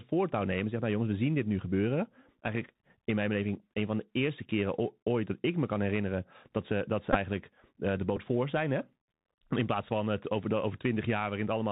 voortouw nemen. Zeggen nou jongens, we zien dit nu gebeuren. Eigenlijk in mijn beleving een van de eerste keren ooit dat ik me kan herinneren dat ze, dat ze eigenlijk eh, de boot voor zijn. Hè? In plaats van het over, de, over twintig jaar waarin het allemaal